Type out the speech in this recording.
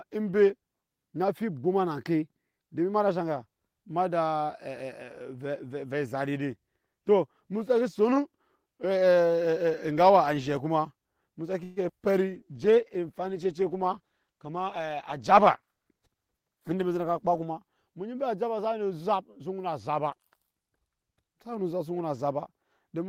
embe na fi bwoma na enje domin emada enshanga, domin emada avɛ avɛ ezahri din to emu sake soon enga wa azhe kuma mu sa ke pɛt je efan ecece kuma kamar a jaba yan de embe sa na ka kpaa kuma emu nyi embe ajaba sa we no ozap su nun azap ba- sa we no ozap su nun ozap